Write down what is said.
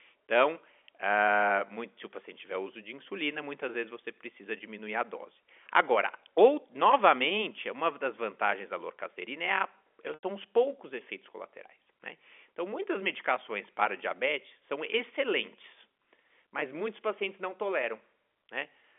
Então, Uh, ah, muito, se o paciente tiver uso de insulina, muitas vezes você precisa diminuir a dose. Agora, ou novamente, uma das vantagens da lorcasterina é a são os poucos efeitos colaterais. Né? Então, muitas medicações para diabetes são excelentes, mas muitos pacientes não toleram. Né?